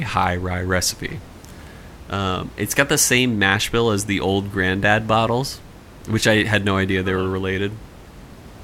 high rye recipe. Um, it's got the same mash bill as the old granddad bottles, which I had no idea they were related.